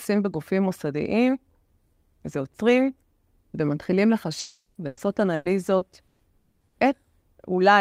בגופים מוסדיים, זה עוצרים ומתחילים לחשב ולעשות אנליזות, אולי